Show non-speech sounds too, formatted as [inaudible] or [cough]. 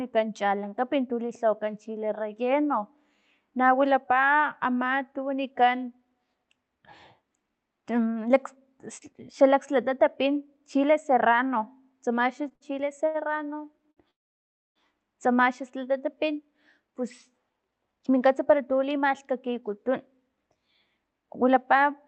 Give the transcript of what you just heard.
wanikan chalankapin tu li lhawakan chile rrelleno, na wilapa ama tu wanikan the lhe [unintelligible] xa lakgslatata pin chile serrano tsama xak chile serrano, slatata pin, pus min kats para tu malhkakikutan, wilapa